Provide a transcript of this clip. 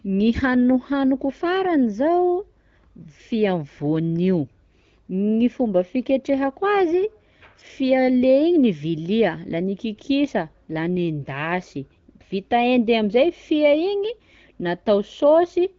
Gny hany nohaniko farany zao, fia amy voanio. Gny fomba fiketrehako azy fia leha igny nivilia, la nikikisa la nendasy, vita hendy am'izay fia igny natao saosy